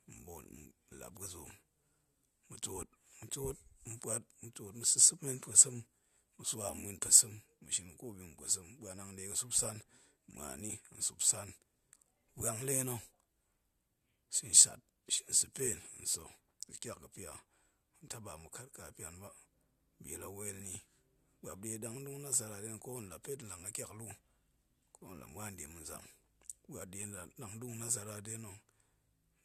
hen lap ga̱zoom ma̱ tuot ma̱ puat ma̱ sa̱ sa̱men npuesem, ma̱ swa hamman npul sem ma̱ shin ko bima̱ npuesem buan hangga̱de ga̱ suksana, muanni da̱ suk san, biang le na̱, shin shat, shin sa̱ pen, hen sa̱ ga̱ tiak ga̱ pia, ma̱ taba ma̱ kat ka pian ba, bi la̱ well ni buab bi dangdung nasara dena̱, hen la̱ pet lang ga̱ tiak luu, ko hen la̱ muan diem nzam, lat, liak dangdung nasara de na̱